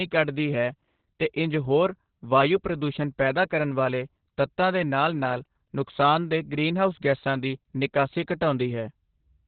ਕੱਢਦੀ ਹੈ, ਤੇ ਇੰਝ ਹੋਰ ਵਾਯੂ ਪ੍ਰਦੂਸ਼ਣ ਪੈਦਾ ਕਰਨ ਵਾਲੇ ਤੱਤਾਂ ਦੇ ਨਾਲ ਨਾਲ ਨੁਕਸਾਨਦੇਹ ਗ੍ਰੀਨਹਾਊਸ ਗੈਸਾਂ ਦੀ ਨਿਕਾਸੀ ਘਟਾਉਂਦੀ ਹੈ।